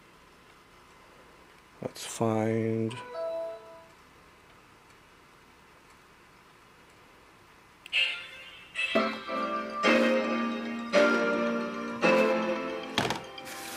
Let's find...